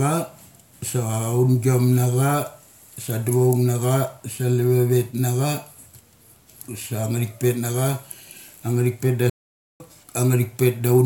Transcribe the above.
cha sa aungiom na cha, sa duchoung na cha, sa alavavet nacha, sa angnga thik pet nacha, angnga thik pet da angngathik petada